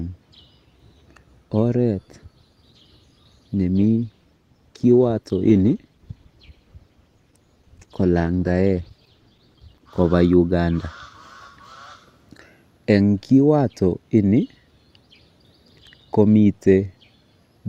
oret nemi kiwatopini kolandae kopa uganda. Eng kiwatoini komite